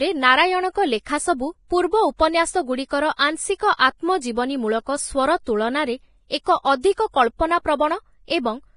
ନାରାୟଣଙ୍କ ଲେଖା ସବୁ ପୂର୍ବ ଉପନ୍ୟାସଗୁଡ଼ିକର ଆଂଶିକ-ଆତ୍ମଜୀବନୀମୂଳକ ସ୍ୱର ତୁଳନାରେ ଏକ ଅଧିକ କଳ୍ପନାପ୍ରବଣ ଏବଂ